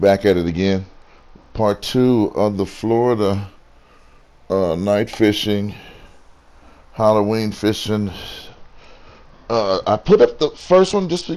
back at it again. Part two of the Florida uh, night fishing, Halloween fishing. Uh, I put up the first one just